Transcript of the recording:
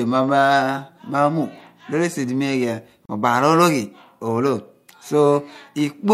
mo ono maamuugh noor esi di mo obaal ologhi olno kuidighi ku